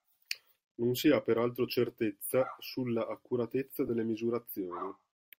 Non si ha peraltro certezza sulla accuratezza delle misurazioni.